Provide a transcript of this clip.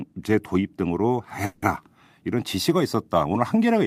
도입 등으로 해라. 이런 지시가 있었다. 오늘 한겨레가